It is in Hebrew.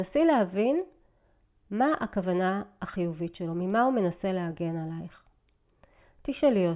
תנסי להבין מה הכוונה החיובית שלו, ממה הוא מנסה להגן עלייך. תשאלי